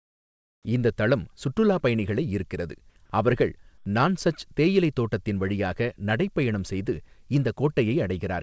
இந்த தளம் சுற்றுலா பயணிகளை ஈர்க்கிறது, அவர்கள் நான்ஸச் தேயிலை தோட்டத்தின் வழியாக நடைபயணம் செய்து இந்தக் கோட்டையை அடைகிறார்கள்.